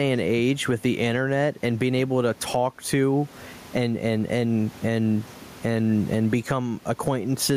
day and age with the internet and being able to talk to and and and and and and become acquaintances